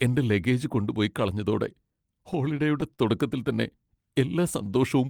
എൻ്റെ ലഗേജ് കൊണ്ടുപോയി കളഞ്ഞതോടെ ഹോളിഡേയുടെ തുടക്കത്തിൽ തന്നെ എല്ലാ സന്തോഷവും